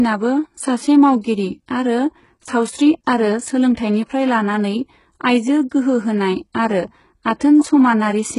सासे मावगिरि आरो सावस्रि आरो सोलोंथायनिफ्राय लानानै आयजो गोहोहोनाय आरो आथोन समानारिसिम